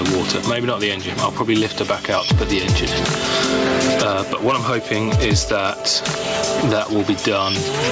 the water. Maybe not the engine, I'll probably lift her back out to put the engine in. Uh, but what I'm hoping is that that will be done